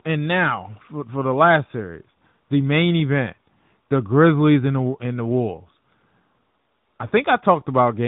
and now for, for the last series, the main event, the Grizzlies and the and the Wolves. I think I talked about